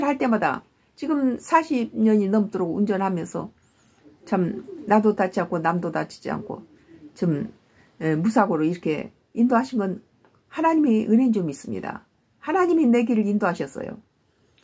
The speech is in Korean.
때마다 지금 40년이 넘도록 운전하면서 참 나도 다치지 않고 남도 다치지 않고 좀 무사고로 이렇게 인도하신 건 하나님의 은혜인 좀 있습니다. 하나님이 내 길을 인도하셨어요.